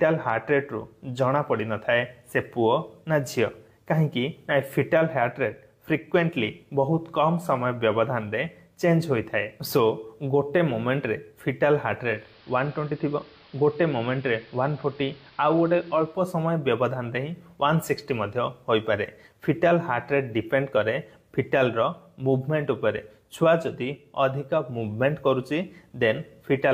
heart rate रु जना पड़ न था से पुओ ना झी कहीं फिटाल हार्ट रेट फ्रिक्वेंटली बहुत कम समय व्यवधान में चेंज होता है सो गोटे मोमेंट रे फिटाल हार्ट रेट 120 ट्वेंटी ଗୋଟେ ମୋମେଣ୍ଟରେ ୱାନ୍ ଫୋର୍ଟି ଆଉ ଗୋଟେ ଅଳ୍ପ ସମୟ ବ୍ୟବଧାନରେ ହିଁ ୱାନ୍ ସିକ୍ସଟି ମଧ୍ୟ ହୋଇପାରେ ଫିଟାଲ୍ ହାର୍ଟ ରେଟ୍ ଡିପେଣ୍ଡ କରେ ଫିଟାଲର ମୁଭମେଣ୍ଟ ଉପରେ ଛୁଆ ଯଦି ଅଧିକ ମୁଭମେଣ୍ଟ କରୁଛି ଦେନ୍ ଫିଟାଲ